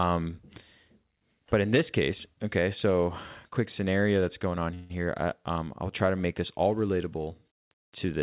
Um, but in this case, okay, so quick scenario that's going on here. I, um, I'll try to make this all relatable to